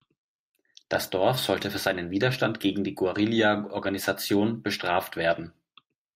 Das Dorf sollte für seinen Widerstand gegen die Guerilla-Organisation bestraft werden.